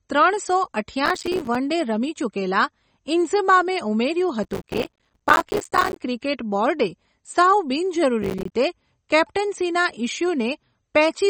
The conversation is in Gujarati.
ત્રણ સો અઠયાશી વન ડે રમી ચૂકેલા, ઈન્ઝમામે ઉમેર્યું હતું, કે પાકિસ્તાન ક્રિકેટ બોર્ડે, સાવ બિનજરૂરી રીતે, કેપ્ટન્સીના ઈસ્યુને, પેચિદો